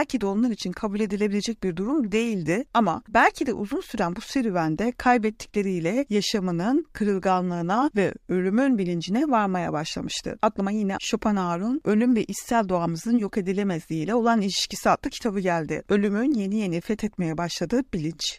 belki de onlar için kabul edilebilecek bir durum değildi ama belki de uzun süren bu serüvende kaybettikleriyle yaşamının kırılganlığına ve ölümün bilincine varmaya başlamıştı. Aklıma yine yine Schopenhauer'un ölüm ve içsel doğamızın yok edilemezliğiyle olan ilişkisi adlı kitabı geldi. Ölümün yeni yeni fethetmeye başladığı bilinç.